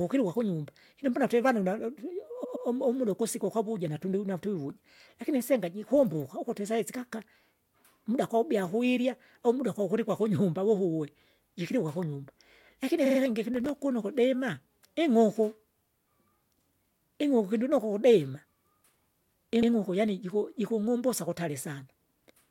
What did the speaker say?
ukirigwa kunyumba, lino mbona tuivanu na um- umuda ukusika ukavuja natundu natuvuja, lakini isenga jikumbuka, ukuti isaisi ka- ka muda koubia kuirya, umuda kukulikwa kunyumba vuvue, jikirikwa kunyumba. Lakini ilingi ikinikunu ukudima, ing'uku, ing'uku kindinuku ukudima, ing'uku yani jiku- jikung'umbusya kutali sana.